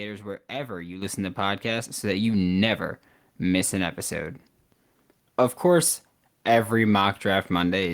Gators wherever you listen to podcasts so that you never miss an episode. Of course, every mock draft Monday